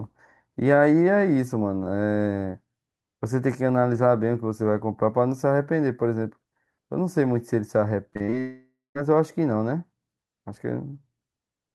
E aí é isso, mano. É, Você tem que analisar bem o que você vai comprar pra não se arrepender, por exemplo. Eu não sei muito se ele se arrepende mas eu acho que não, né? Acho que ele-